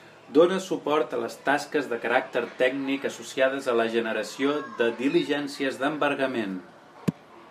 Dóna suport a les tasques de caràcter tècnic associades a la generació de diligències d'embargament.